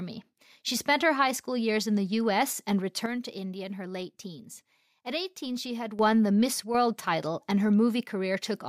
Army. She spent her high school years in the US and returned to India in her late teens. At 18, she had won the Miss World title, and her movie career took